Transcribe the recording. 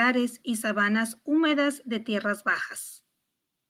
manglares y sabanas húmedas de tierras bajas.